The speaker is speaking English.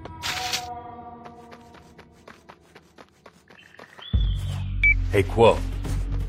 Hey, Kuo.